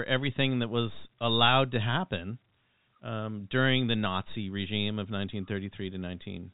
everything that was allowed to happen um, during the Nazi regime of 1933 to